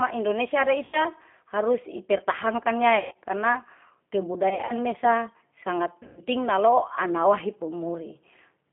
indonesia reisa harus iperhatankannya karena kebudyaan mesa sangat penting naloo ana wahib pumuri.